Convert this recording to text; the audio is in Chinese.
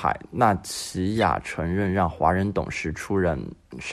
海，那齐雅承认让华人董事出任上